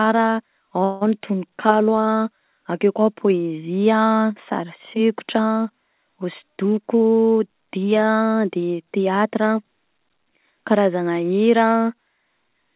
ao ny tononkalo a, akeo koa poezia, sary sikotra, hosodoko, dihy an, de teatra, karazana hira,